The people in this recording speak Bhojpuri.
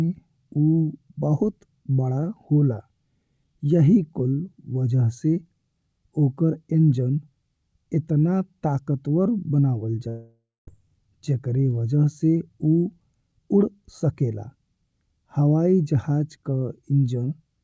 में ऊ बहुत बड़ा होला। यही कुल वजह से ओकर इंजन एतना ताकतवर बनावल जेकरे वजह से ऊ उड़ सके, हवाई जहाज का इंजन